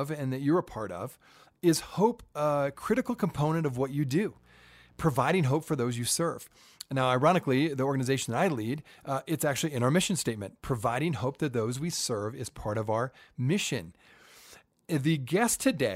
and that you're a part of, is hope a critical component of what you do? Providing hope for those you serve. Now, ironically, the organization that I lead, uh, it's actually in our mission statement. Providing hope to those we serve is part of our mission the guest today